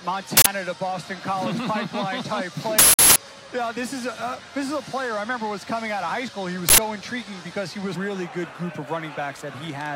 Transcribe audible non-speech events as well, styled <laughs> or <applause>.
Montana to Boston College <laughs> pipeline type players. Yeah, this is a uh, this is a player I remember was coming out of high school. He was so intriguing because he was really good group of running backs that he has